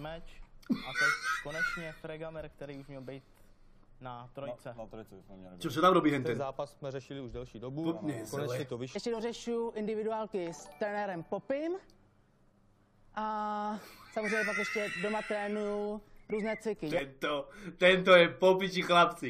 deadmatch. A teď konečně Fregamer, který už měl být na trojce. Na, na trojce jsme měli. Čím se tam robí ten? Ten zápas jsme řešili už delší dobu. Putně, konečně to vyšlo. Ještě dořešu individuálky s trenérem Popim. A samozřejmě pak ještě doma trénuju různé cviky. Tento, tento je popiči chlapci.